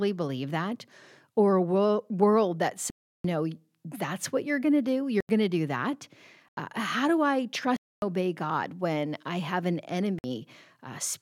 believe that? Or a wo- world that says, know, that's what you're going to do. You're going to do that. Uh, how do I trust obey God when I have an enemy uh,